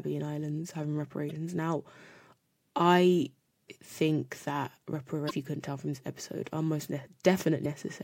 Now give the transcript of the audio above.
islands having reparations. Now, I think that reparations, if you couldn't tell from this episode, are most ne- definitely necessary